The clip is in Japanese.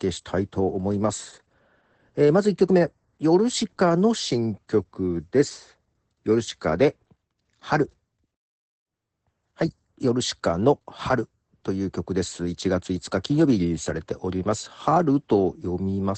けしたいと思います。えー、まず1曲目、ヨルシカの新曲です。ヨルシカで、春。はい、ヨルシカの春という曲です。1月5日金曜日リリースされております。春と読みま